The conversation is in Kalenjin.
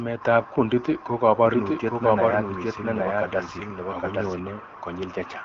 ng'emet ab kuundit ko kabarunitiet nenayat missing nebo CADASIL ago nyone konyil chechang'